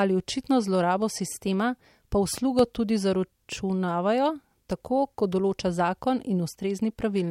ali očitno zlorabo sistema, pa uslugo tudi zaračunavajo, tako kot določata zakon in ustrezni